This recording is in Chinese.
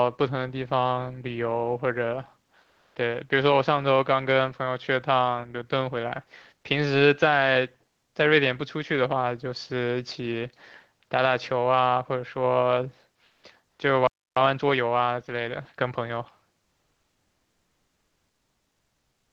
不同的地方旅游，或者对，比如说我上周刚跟朋友去了趟伦敦回来，平时在在瑞典不出去的话，就是一起打打球啊，或者说就玩玩桌游啊之类的，跟朋友。